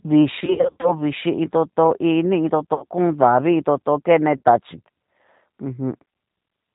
Vixhi iin toto vixhíi iin toto i'ni iin toto kon davii iin toto kene tachí u jum.